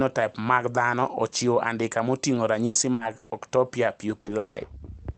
phenotype mag dhano ochiwo andika moting`o ranyisi mag Ectopia pupillae.